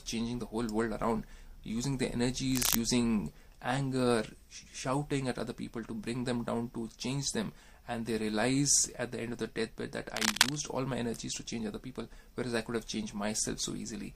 changing the whole world around using the energies, using anger, sh shouting at other people to bring them down, to change them. And they realize at the end of the deathbed that I used all my energies to change other people, whereas I could have changed myself so easily.